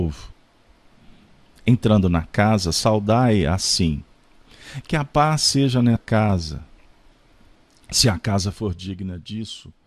novo. Entrando na casa, saudai assim: Que a paz seja nesta casa. Se a casa for digna disso,